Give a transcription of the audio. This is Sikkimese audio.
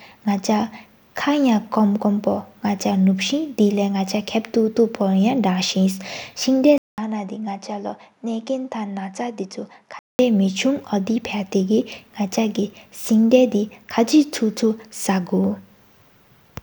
ནག་ཆ་ ཁ་ ཡང་ ཀོམ་ ཀོམ་ པོ། ནག་ཆ་ ནུབ་སེ་དེ་ ལྷལ་ ནག་ཆ་ ཁབ་ ཐོག་པོ་ ཡང། དན་སེ་ སིང་ དེ་ ས་ན་ དེ་ ནག་ཆ་ ལོ་ ནེཀན། ཐང་ ན་ཆ་ བཉི་ཤུ་ ཁན་ ཡང་ མེ་ཆུང། ཨོད་ ཕྱ་ ཏེ་ གི། ནག་ཆ་ གི་ སིང་དུ་ དེ་ ཁ་གི་ ཆུ་བཙུ་ སབུ།